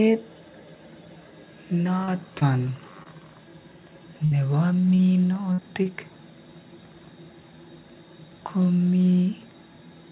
noton nebo minutik komii